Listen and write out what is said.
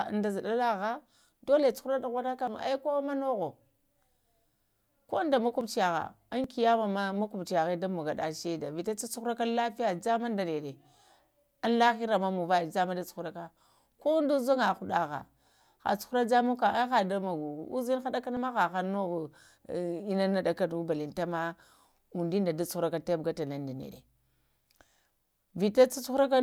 zəɗalanbata dolo cuhura-ɗakana ikam kowə ma novo, ko da makubciya in kiya ma makubciyaha da magada shanda vita cu-cu hara ka lafiya jamma da neɗa ŋ lahirama muvaya ya ca ma da cuhuraka, ko da uzunga huɗa ha, ha cuhura jamma kam au ha da mogoko uzinha dəkana ma hahanŋ da mo go ina na ɗakanu balantanama undinda da cuhuraka lubga tala da naɗa vita cu-cu huraka